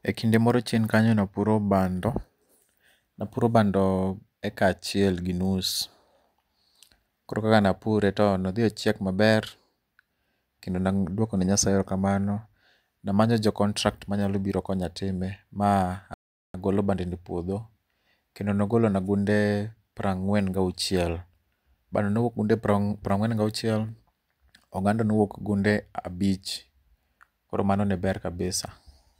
Ekinde moro chien kanyo napuro bando, napuro bando eka achiel gi nus. Koro kaka ne apure to ne odhi ochiek maber kendo ne aduoko ne Nyasaye erokamano. Ne amanyo jo contract manyalo biro konya time ma agolo bandono epuodho kendo ne ogolona gunde piero ang'wen gi auchiel. Bando nowuok gunde piero ang'wen gi auchiel, oganda ne owuok gunde abich koro mano ne ber kabisa.